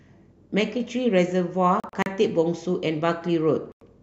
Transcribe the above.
MacRitchie Reservoir Khatib Bongsu and Buckley Road